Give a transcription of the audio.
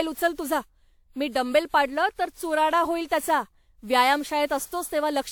उचल तुझा, मी डंबेल पाडलं तर चुराडा होईल त्याचा, व्यायामशाळेत असतोस तेव्हा लक्ष